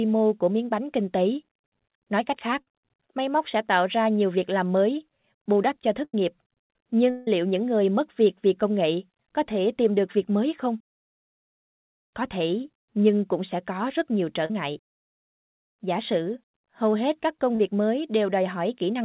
mô của miếng bánh kinh tế. Nói cách khác, máy móc sẽ tạo ra nhiều việc làm mới, bù đắp cho thất nghiệp. Nhưng liệu những người mất việc vì công nghệ có thể tìm được việc mới không? Có thể, nhưng cũng sẽ có rất nhiều trở ngại. Giả sử, hầu hết các công việc mới đều đòi hỏi kỹ năng